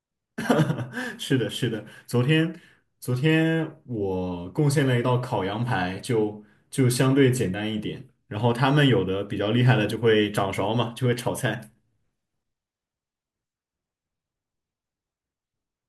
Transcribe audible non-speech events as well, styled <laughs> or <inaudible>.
<laughs> 是的，是的，昨天昨天我贡献了一道烤羊排，就就相对简单一点。然后他们有的比较厉害的就会掌勺嘛，就会炒菜，